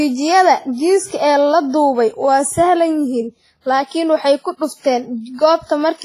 Sandwijyada jiiska ee la dubay waa sahlan yihiin, laakiin waxay ku dhufteen goobta markii